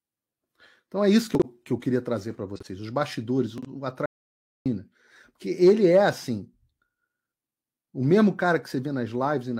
Então é isso que eu, que eu queria trazer para vocês, os bastidores, o, o atrás cortina. Porque ele é assim, o mesmo cara que você vê nas lives e